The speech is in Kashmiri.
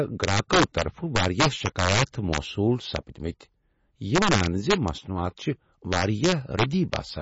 گر٘اكو طرفہٕ واریاہ شکایات موصول سپدِمٕتۍ یہ ونان زِ مصنوعات چھ واریاہ ردی باسان۔